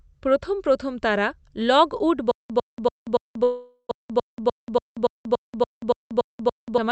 প্রথম প্রথম তারা লগউড কাঁচামাল